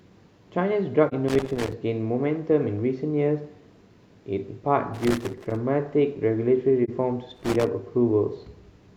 China's drug innovation has gained momentum in recent years in part due to dramatic regulatory reforms to speed up approvals